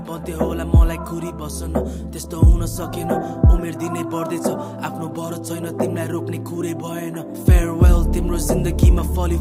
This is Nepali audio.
भन्थे होला मलाई खुरी बसन त्यस्तो हुन सकेन उमेर दिनै बढ्दैछ आफ्नो बर छैन तिमीलाई रोक्ने कुरै भएन फेयरवेल तिम्रो जिन्दगीमा फली